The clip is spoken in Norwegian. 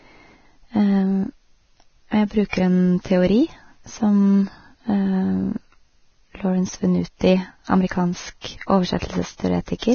Jeg bruker en teori som Lawrence Venuti, amerikansk oversettelsesteoretiker,